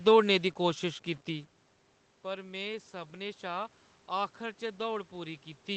दौड़ने दी कोशश कीती पर में सभनें शा आखर च दौड़ पूरी कीती ।